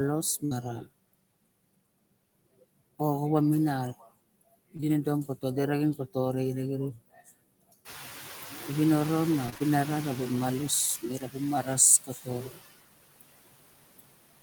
ololos mara oxava min a dinidon ka to di raxin ka to arae xirip, viniro ma vinara malus ka maras ka tora